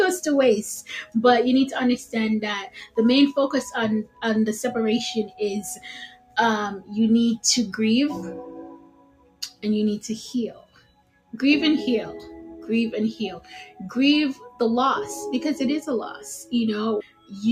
goes to waste, but you need to understand that the main focus on on the separation is um, you need to grieve and you need to heal. Grieve and heal. Grieve and heal. Grieve the loss because it is a loss. You know,